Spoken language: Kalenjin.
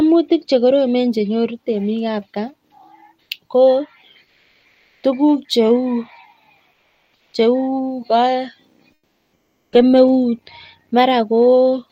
Kaimutik chenyoruu temik ab gaa kouu tuguk cheu kemeut ana